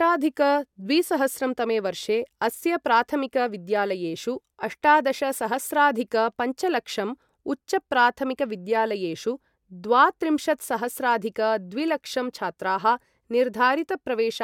अष्टाधिक द्विसहस्रं तमे वर्षे अस्य प्राथमिकविद्यालयेषु अष्टादशसहस्राधिक पञ्चलक्षं, उच्चप्राथमिकविद्यालयेषु द्वात्रिंशत्सहस्राधिक द्विलक्षं छात्राः निर्धारितप्रवेशाः